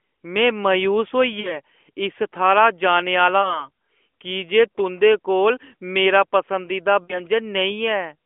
में मायूस होइयै इस थाह्‌रा जाने आह्‌ला की जे तुंʼदे कोल मेरा पसंदीदा व्यंजन नेईं है।